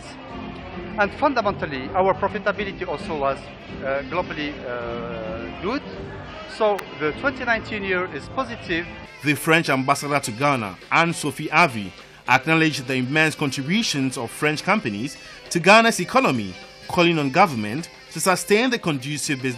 And fundamentally, our profitability also was uh, globally uh, good. So the 2019 year is positive. The French ambassador to Ghana, Anne-Sophie Avé, acknowledged the immense contributions of French companies to Ghana's economy, calling on government to sustain the conducive